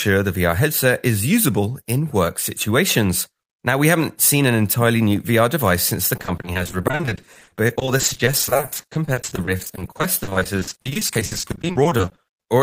ensure the VR headset is usable in work situations. Now, we haven't seen an entirely new VR device since the company has rebranded, but all this suggests that, compared to the Rift and Quest devices, the use cases could be broader, or